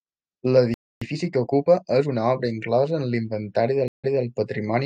L'edifici que ocupa és una obra inclosa en l'Inventari del Patrimoni